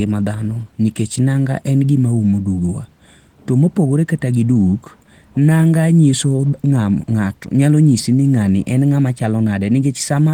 ngima dhano nikech nanga en gima umo duge wa. To mopogore kata gi duk, nanga nyiso ng'ato. Nyalo nyisi ni ng'ani en ng'ama chalo nade nikech sama